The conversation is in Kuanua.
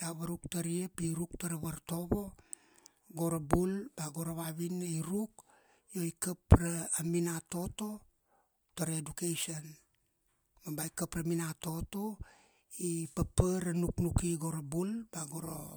iau waruk taria pi i ruk tara vartovo go ra bul ba gora vavina i ruk io i kap ra minatoto tara education. ma ba i kap ra minatoto, i papa ra nuknuki go ra bul ba go ra